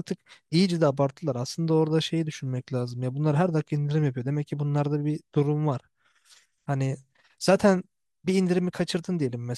artık iyice de abarttılar. Aslında orada şeyi düşünmek lazım ya. Bunlar her dakika indirim yapıyor. Demek ki bunlarda bir durum var. Hani zaten bir indirimi kaçırdın diyelim